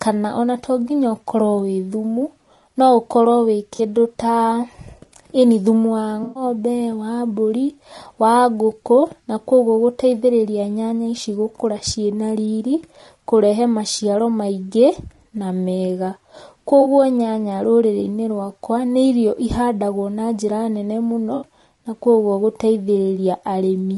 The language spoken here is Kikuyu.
kana ona to nginya ũkorwo wĩ thũmũ no ũkorwo wĩ ta thũmũ wa ngombe wa mbũrĩ wa ngũkũ na kũogwo gũteithĩrĩrĩa nyanya ici gũkũra cina rĩrĩ kũrehe maciaro maingĩ na mega kũogwo nyanya rũrĩrĩ inĩ rwaka nĩ irio ihandagwo na jĩra nene mũno kwogwo gũteithĩrĩrĩa arĩmi.